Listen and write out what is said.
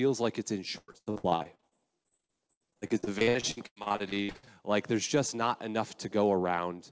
feels like it's in short supply, like it's a vanishing commodity, like there's just not enough to go around.